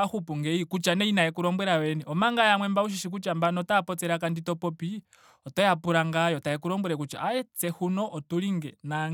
hupu ngeyi. kutya nee inayeku lombwela yoyene. Omanga yamwe mba wushishi kutya mbano otaa popi elaka ndi to popi otoya tula ngaa yo taye ku lombwele kutya aae tse huno otuli nge naange.